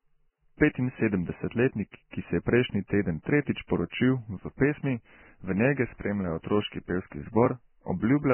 Petinsedemdesetletnik, ki se je prejšnji teden tretjič poročil, v pesmi, v njem ga spremljajo otroški pevski zbor, obljublja